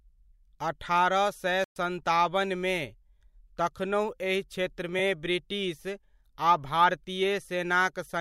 अठारह सए सत्ताबनमे, तखनहुँ एहि क्षेत्रमे ब्रिटिश आ भारतीय सेनाक